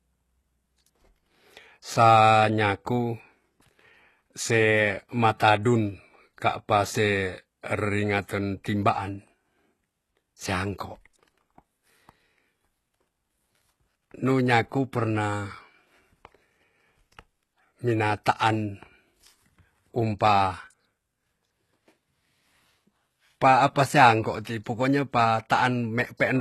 Sa nyaku se matadun ka'pa se reringaten timbaan seangko. nu nyaku pernah mina taan umpa pa pa apa seangko ti pokonya pa taan me pe